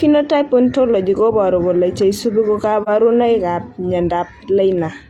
Phenotype Otology koboru kole cheisubi ko kabarunoik ab myondab Leiner